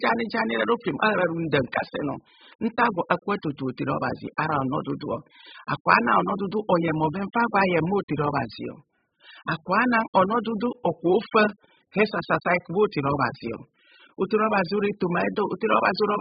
jani jani ero na rofem run deme ne kasen kasen ntagwo aka totobha hotere obhazi ara onordudu aka na onodudu oyen moven fa gwo aye bha hotere obhazio aka ana onodudu oze esasa sa he ku bha hotere obtere obhazi ora etoma edor, hotere obhazi ora